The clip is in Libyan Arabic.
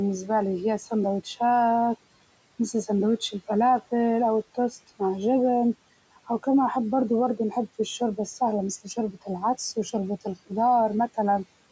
بالنسبة لي هي السندوتشات مسل ساندويتش الفلافل أو التوست مع جبن، أو كما أحب برضه برضه نحب في الشوربة السهلة مسل شوربة العدس وشوربة الخضار متلاً.